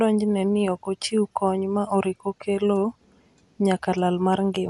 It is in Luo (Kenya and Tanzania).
odonjne ni ok ochiw kony ma oriko okelo nyaka lal mar ngima,